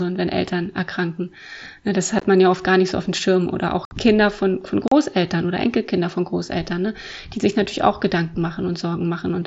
wenn Eltern erkranken. Ne, das hat man ja oft gar nicht so auf dem Schirm. Oder auch Kinder von, von Großeltern oder Enkelkinder von Großeltern, ne, die sich natürlich auch Gedanken machen und Sorgen machen. Und